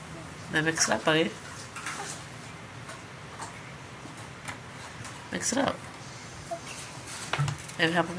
Now mix it up, buddy. Mix it up and have a